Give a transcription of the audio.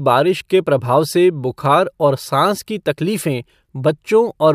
बारिश के प्रभाव से बुखार और सांस की तकलीफें बच्चों और